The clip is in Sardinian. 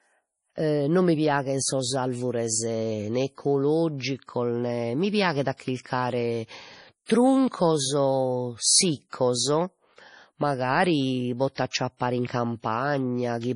e non mi piaghen sos arvures nè ecologicos nè mi piaghet a chircare truncos siccos mancari poto acciappare in campagna, chi